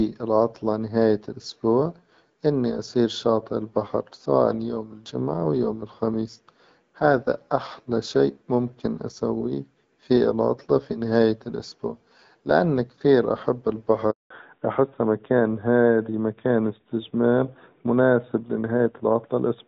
العطلة نهاية الاأسبوع إني أسير شاطئ البحر سواء يوم الجمعة أو يوم الخميس، هذا أحلى شي ممكن أسويه في العطلة في نهاية الأسبوع لأني كثير أحب البحر أحسه مكان هادي مكان استجمام مناسب لنهاية العطلة